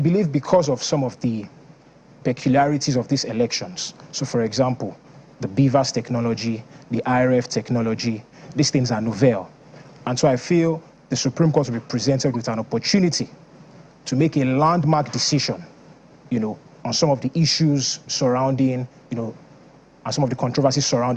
believe because of some of the peculiarities of these elections, so for example, the BVAS technology, the IREV technology, these things are novel. And so I feel the Supreme Court will be presented with an opportunity to make a landmark decision, you know, on some of the issues surrounding, you know, and some of the controversies surrounding